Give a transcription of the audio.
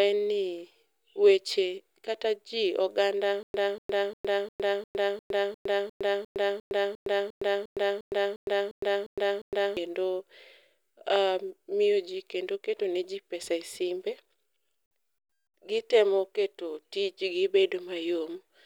en ni weche kata ji oganda miyo ji kendo keto neji pesa e simbe gitemo keto tijgi bedo mayom